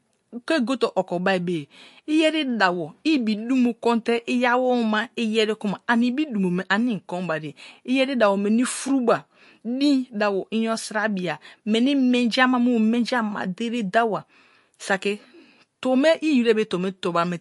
ke gute oko ban be ye ayen iyeri tu ma ans ibi durus ane intron bange yen datbo menos furne ba din dabo myo sura bin meni menji ãmã me bu meryi ama da éré da wa saki tno me iyi wiré be tno me tobra